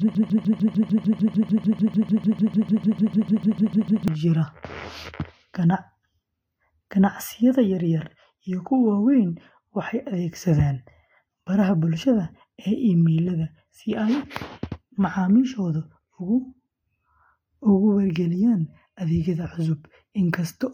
jira. Ganacsiyada yaryar iyo kuwa waaweynba waxay adeegsadaan baraha bulshada iyo emayllada si ay macaamiishooda ugu wargeliyaan adeegyada cusub. Inkastoo